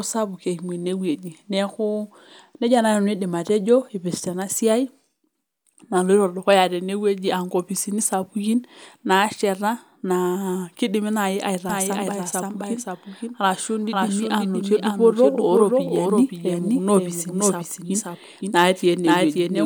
sapuk eimu eneweji neeku neija naji nanu aidim atejo ipirta ena siai naloito dukuya teneweji. Aa inkopisini sapukin nasheta naa kidimi nai aitasa baa sapukin arashu nidimi anoto dupoto oo ropiani eimu kuna oposini sapukin naati eneweji neeku